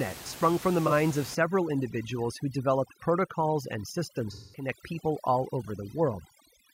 internet sprung from the minds of several individuals who developed protocols and systems connect people all over the world.